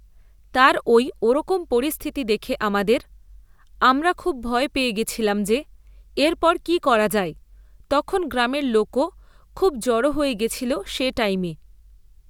তার ওই ওরকম পরিস্থিতি দেখে আমাদের, আমরা খুবই ভয় পেয়ে গেছিলাম যে এরপর কি করা যায় তখন গ্রামের লোকও খুব জড়ো হয়ে গেছিল সে টাইমে